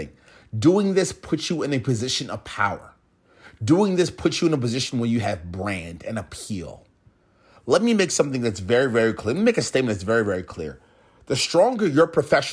Doing this puts you in a position of power. Doing this puts you in a position where you have brand and appeal. Let me make something that's very, very clear. Let me make a statement that's very, very clear. The stronger your professional